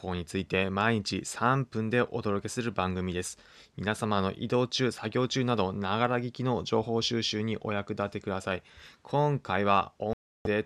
報について毎日3分でお届けする番組です。皆様の移動中、作業中など、ながら聞きの情報収集にお役立てください。今回は、音声